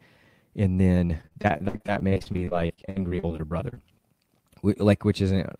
and then that like that makes me like angry older brother, like which isn't